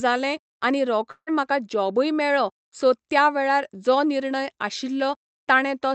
जालें आनी रोखडें म्हाका जॉबय मेळ्ळो सो त्या वेळार जो निर्णय आशिल्लो तांणे तो